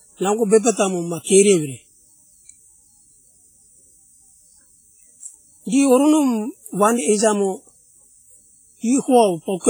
nango bebeta moma keri evire di oronomu wande eija mo iho poketo